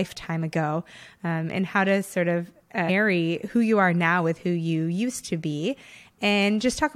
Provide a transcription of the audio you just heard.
lifetime ago um, and how to sort of uh, marry who you are now with who you used to be and just talk